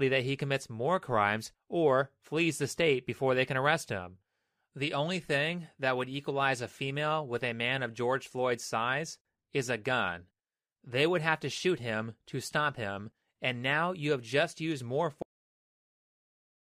that he commits more crimes or flees the state before they can arrest him. The only thing that would equalize a female with a man of George Floyd's size is a gun. They would have to shoot him to stop him, and now you have just used more